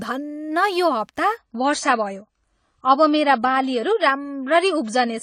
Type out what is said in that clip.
धन्न यो हप्ता वर्षा भयो। अब मेरा बालीहरू राम्ररी उब्जनेछन्।